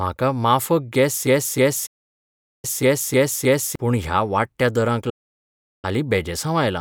म्हाका माफक गॅस पूणह्या वाडट्या दारांक हालीं बेजेसांव आयलां.